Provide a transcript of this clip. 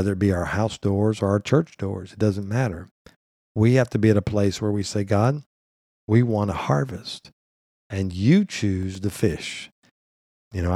whether it be our house doors or our church doors, it doesn't matter. We have to be at a place where we say, God, we want a harvest, and you choose the fish. You know,